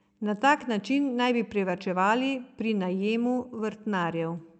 Na tak način naj bi privarčevali pri najemu vrtnarjev.